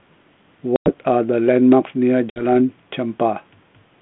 what are the landmarks near Jalan Chempah